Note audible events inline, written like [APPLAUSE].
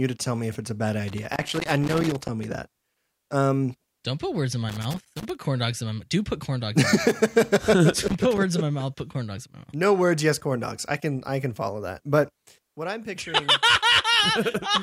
you to tell me if it's a bad idea. Actually, I know you'll tell me that. Um, don't put words in my mouth. Don't put corn dogs in my mouth. Do put corn dogs. [LAUGHS] Don't put words in my mouth. Put corn dogs in my mouth. No words, yes corn dogs. I can I can follow that. But what I'm picturing [LAUGHS] [LAUGHS] I'm